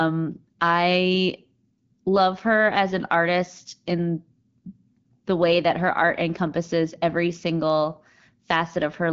Um, I love her as an artist in the way that her art encompasses every single facet of her